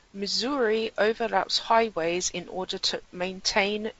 Missouri overlaps highways in order to maintain